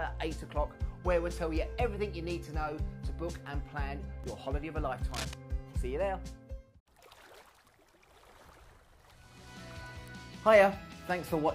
at 8 o'clock, where we'll tell you everything you need to know to book and plan your holiday of a lifetime. See you there. Hiya, thanks for watching